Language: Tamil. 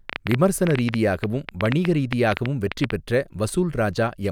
விமர்சன ரீதியாகவும், வணிக ரீதியாகவும் வெற்றி பெற்ற வசூல் ராஜா